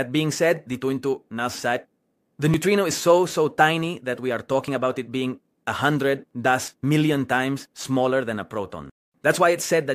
That being said, dito into nasat the neutrino is so, so tiny that we are talking about it being a 100, thus million times smaller than a proton. That's why it's said